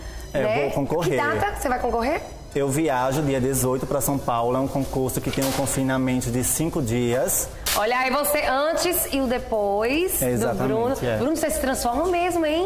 É, né? Eu vou concorrer. Que data você vai concorrer? Eu viajo dia 18 para São Paulo, é um concurso que tem um confinamento de cinco dias. Olha aí você antes e o depois é, do Bruno. É. Bruno, você se transforma mesmo, hein?